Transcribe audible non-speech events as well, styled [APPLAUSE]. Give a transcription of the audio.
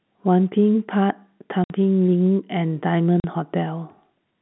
Waringin Park [UNINTELLIGIBLE] Link and Diamond Hotel